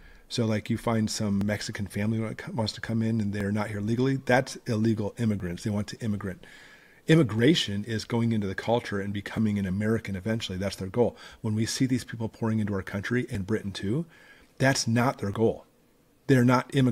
So, like, you find some Mexican family wants to come in and they're not here legally. That's illegal immigrants. They want to immigrate. Immigration is going into the culture and becoming an American eventually. That's their goal. When we see these people pouring into our country and Britain too, that's not their goal. They're not